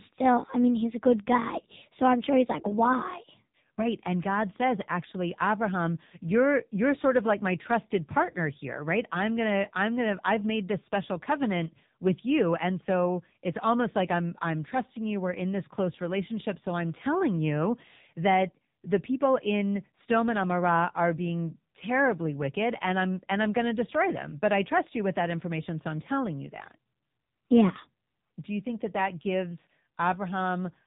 still. I mean, he's a good guy, so I'm sure he's like, why? Right. And God says, actually, Abraham, you're you're sort of like my trusted partner here, right? I'm gonna, I'm gonna, I've made this special covenant with you. And so it's almost like I'm I'm trusting you. We're in this close relationship. So I'm telling you that the people in Sodom and Amorah are being terribly wicked and I'm and I'm gonna destroy them. But I trust you with that information, so I'm telling you that. Yeah. Do you think that that gives Abraham